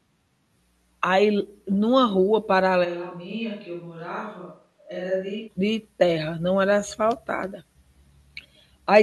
Aí numa rua paralela à minha que eu morava, era de, de terra, não era asfaltada. Aí